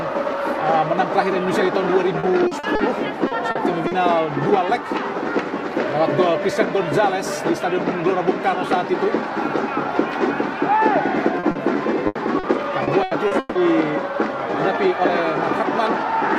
uh, menang terakhir Indonesia di tahun 2010 saat semifinal dua leg lewat gol Christian Gonzalez di Stadion Gelora Bung Karno saat itu. dua ya terus dihadapi oleh Mark Hartman